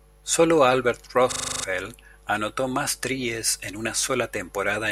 Solo Albert Rosenfeld anotó más tries en una sola temporada